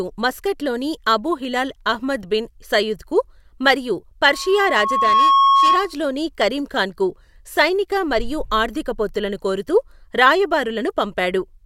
మస్కట్లోని Abu Hilal Ahmad bin సయీద్కు మరియు Persia రాజధాని షిరాజ్లోని కరీం ఖాన్కు సైనిక మరియు ఆర్థిక పొత్తులను కోరుతూ రాయబారులను పంపాడు.